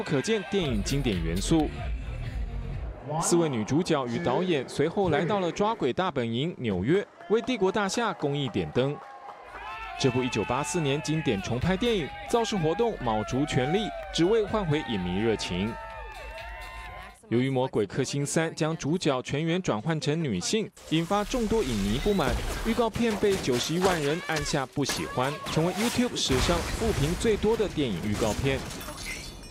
可见电影经典元素。四位女主角与导演随后来到了抓鬼大本营——纽约，为帝国大厦公益点灯。这部1984年经典重拍电影造势活动卯足全力，只为换回影迷热情。由于《魔鬼克星3》将主角全员转换成女性，引发众多影迷不满，预告片被91万人按下不喜欢，成为 YouTube 史上负评最多的电影预告片。